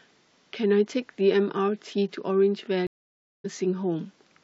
Can I Take The M R T to Orange Valley Nursing Home